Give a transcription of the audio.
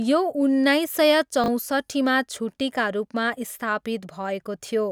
यो उन्नाइस सय चौँसट्ठीमा छुट्टीका रूपमा स्थापित भएको थियो।